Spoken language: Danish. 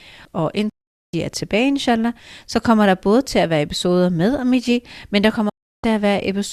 og indtil er tilbage, inshallah, så kommer der både til at være episoder med Amiji, men der kommer til at være